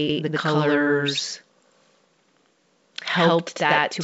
the colors helped that to